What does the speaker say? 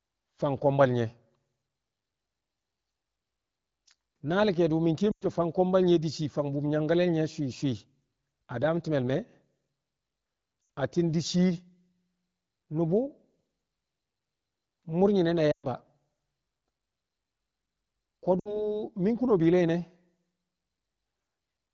fang kombal nye naal kedi wu min ke fang kombal nye di shii fang bub nyangalel me swi- swi a dam timel me a tin di shi nubu mur nyine na yamba kodu min kuno bileyin ne